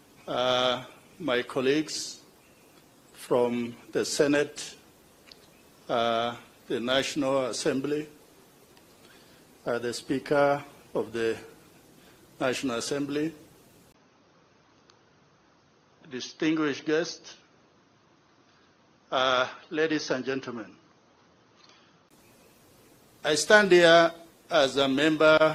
uh, my colleagues from the Senate, uh, the National Assembly, uh, the Speaker of the National Assembly, distinguished guests, uh, ladies and gentlemen, I stand here as a member